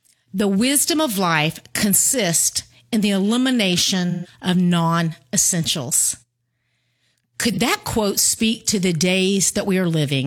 The wisdom of life consists in the elimination of non essentials. Could that quote speak to the days that we are living